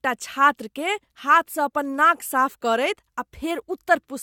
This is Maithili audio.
छात्रकेँ हाथसँ अपन नाक साफ करैत आ फेर उत्तर